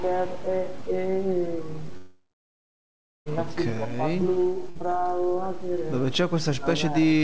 Iger e... e... Ok. Dove c'è questa specie di...